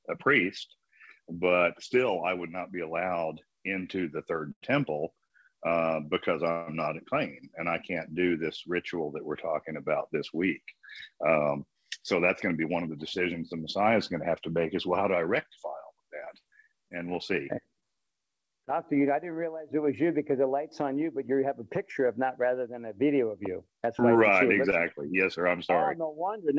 a priest, but still, I would not be allowed into the third temple uh, because I'm not a clean and I can't do this ritual that we're talking about this week. Um, so that's going to be one of the decisions the Messiah is going to have to make is well, how do I rectify all of that? And we'll see. Doctor, you I didn't realize it was you because the light's on you, but you have a picture of not rather than a video of you. That's why. Right, exactly. Yes, sir. I'm sorry. Oh, no wonder.